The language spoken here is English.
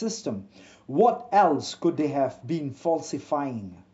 system what else could they have been falsifying